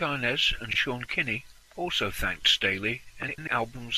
Inez and Sean Kinney also thanked Staley in the album's